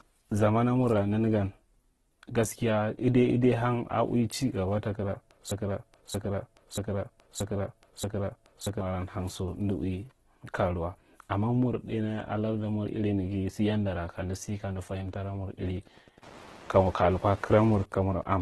zama namurra nanagan, gaskiya adai adai bang a ui chi gaba takaran aran hang so amda ui kamwa. Amma mur ɗai nya a ladamur irin naga sa yandara kamda sa kamda falimta lamur iri ka lukwa karamur kamur